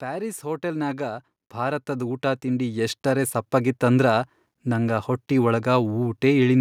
Paris ಹೋಟಲ್ನ್ಯಾಗ ಭಾರತದ್ ಊಟಾತಿಂಡಿ ಎಷ್ಟರೇ ಸಪ್ಪಗಿತ್ತಂದ್ರ ನಂಗ ಹೊಟ್ಟಿ ಒಳಗ ಊಟೇ